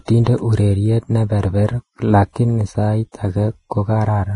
kotinde ureriet ne berber lakini sait age kokararan